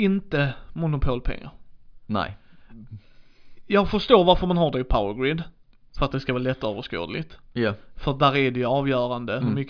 inte monopolpengar. Nej jag förstår varför man har det i powergrid. För att det ska vara lättöverskådligt. Ja. Yeah. För där är det ju avgörande, mm. hur mycket